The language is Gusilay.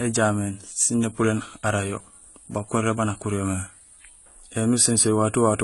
éjaméén sén épuléén ara yo, bakuré baan ukuur yo mé. Eni usin so éwato wato